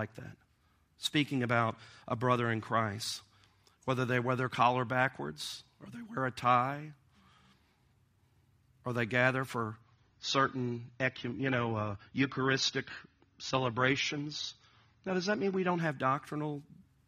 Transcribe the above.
like that. Speaking about a brother in Christ, whether they wear their collar backwards, or they wear a tie, or they gather for certain you know, uh, Eucharistic celebrations. Now, does that mean we don't have doctrinal